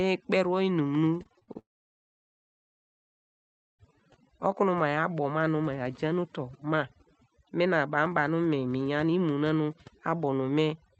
kperi wor lnum nu okunu ma abo mam nu ma ajam utor ma, mina banu ba na nu nu miyan imo na nu abo nu me